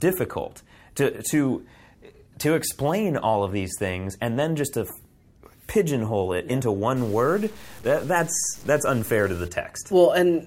difficult to to to explain all of these things and then just to f- pigeonhole it into one word. That, that's that's unfair to the text. Well, and